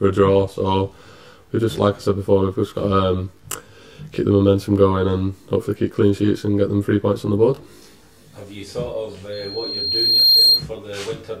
a draw. So we just, like I said before, we've just got to um, keep the momentum going and hopefully keep clean sheets and get them three points on the board. Have you thought of uh, what you're doing yourself for the winter